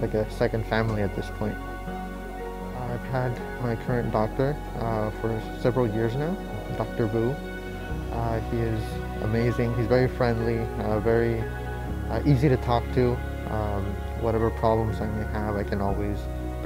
like a second family at this point. I've had my current doctor uh, for several years now, Dr. Boo. Uh, he is amazing. He's very friendly, uh, very uh, easy to talk to. Um, whatever problems I may have, I can always